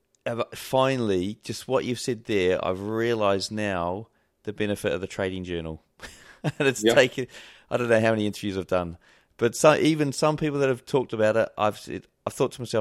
finally, just what you've said there, I've realised now the benefit of the trading journal. and it's yeah. taken, I don't know how many interviews I've done, but so, even some people that have talked about it, I've, I've thought to myself,